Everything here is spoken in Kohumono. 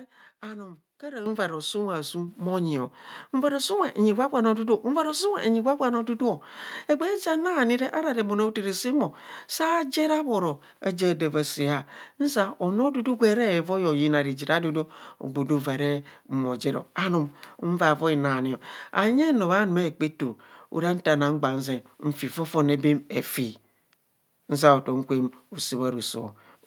ne. anum kara vaa rosee unwe assuum monyio. Nvaa rosee unwa nyi gwaggwa ne odudu o. nvaa rosee unwe nyi gwagwa ne oduduo egbee ja na ni re ara remon asathere saam o. saa jera bhoro ajie da vaa saa a. nzia unoo gwera hevaẽ ayina reje radudu. ogbo doo vaa re moo jeri. anum unvavoi na ni o. and nye noo bhanu maekpeto qea nta na agba zeng nfi fonfone beem efi nzca hotom kwem ho saa bharoso.